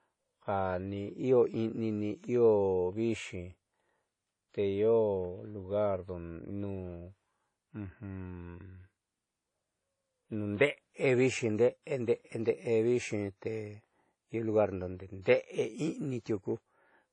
jani io i'ini jani io v'ixi te io lugar nundiee nde'ende'e vi'ixi te in lugar nun nde'e nde'e i'ini tiuku